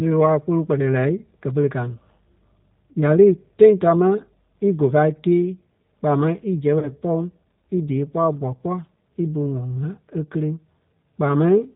seɣe waa kpolo kpɛtɛ lai gɛ́ pere ka ŋí. Ya lí tãi tamaa í gofa tèe kpaa maŋ í zɛpɛ pɔŋ í dee kpɔ́ a kpua kpua í bu ŋɔŋ ŋa e kéreŋ. Kpaa máŋ